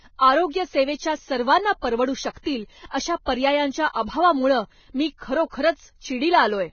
आरोग्यसेवेच्या सर्वांना परवडू शकतील अशा पर्यायांच्या अभावामुळं मी खरोखरच चिडीला आलोय.